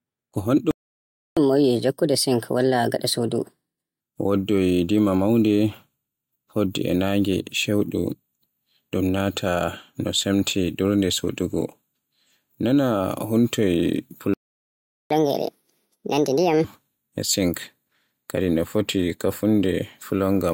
Ko honɗun moƴƴi jokkude sink walla gada suudu. Woddoy ndiyam mawnde, hl hoddi naange cewndo, ɗum naata no semti ɓurnde suusude. Nana huutoy plungere, Nanndi ndiyam yahade e sink kadi no foti kaffunde plunger